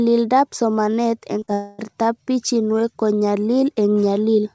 Nyalildab somanet eng' kasartab pichinwek ko nyalil eng'nyalil